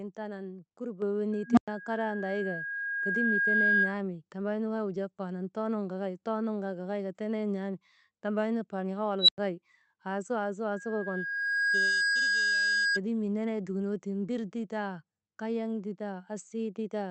tanan kurboo wenii tindan karan karaa anday ka, kedimii tenen n̰aaman, tambaynu kaa wujaa faanan too nun gagay, too nun kaa gagay ka tenen n̰aami tambaynu faanan owol gagay aasu, aasu kokon wey kurboo yak kokon kedimii nenee dukunoo tiigunu mbir ti taa, kayaŋ ti taa, asii ti taa,